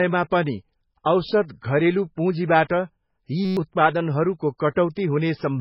पनि औसत घरेलू पूँजीबाट यी उत्पादनहरूको कटौती हुने